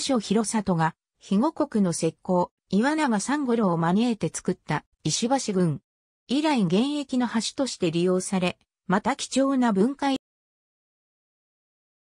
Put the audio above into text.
書広里が、肥後国の石膏、岩永三五郎を招いて作った石橋軍。以来現役の橋として利用され、また貴重な文化遺